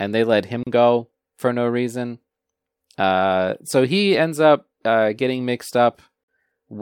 and they let him go for no reason. Uh so he ends up uh, getting mixed up